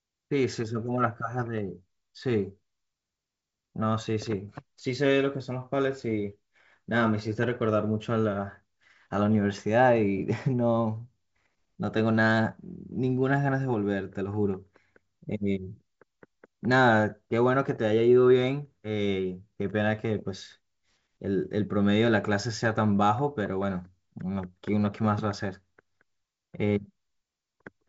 Sí, sí, son como las cajas de... Sí, no, sí, sí. Sí sé lo que son los pallets y nada, me hiciste recordar mucho a la, a la universidad y no, no tengo nada, ninguna ganas de volver, te lo juro. Eh, Nada, qué bueno que te haya ido bien. eh, qué pena que pues el, el promedio de la clase sea tan bajo, pero bueno, uno, ¿qué, uno qué más va a hacer? Eh,